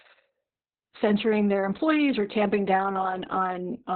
censoring their employees or tamping down on on